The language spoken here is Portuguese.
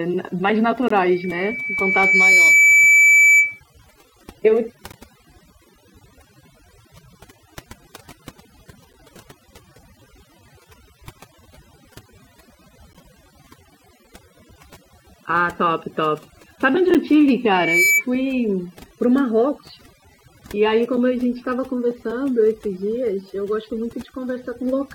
na- mais naturais, né? Com contato maior. Eu... Ah, top, top. Sabe onde eu tive, cara? Eu fui para o Marrocos. E aí, como a gente estava conversando esses dias, eu gosto muito de conversar com local,